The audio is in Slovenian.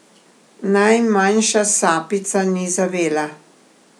Najmanjša sapica ni zavela.